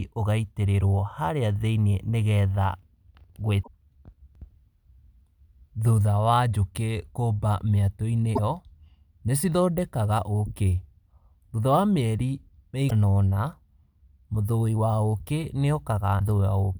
ũgaitĩrĩrwo harĩa thĩiniĩ nĩgetha gwĩta Thutha wa njũkĩ kũmba mĩatũ-inĩ ĩyo, nĩcithondekaga ũkĩ. Thutha wa mĩeri ĩigana ũna, mũthũi wa ũkĩ nĩokaga agathũya